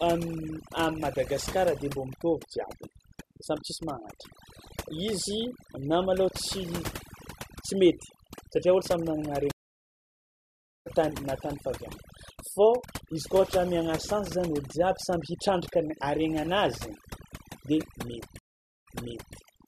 am- à Madagasikara de mbô mitovy jiabiny de samy tsisy mahantra, izy aminahy malôha tsy tsy mety satria ôlo samy nanagna haregnanazy tan- na tany fihaviagna fô izy kôa ohatra amiagna chance zany olo jiaby samby hitrandraka ny haregnanazy de mety